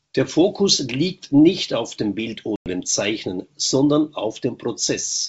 Der Fokus liegt nicht auf dem Bild oder dem Zeichnen, sondern auf dem Prozess.